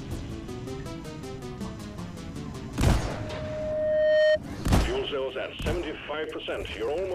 Fuel cells at 75%. You're almost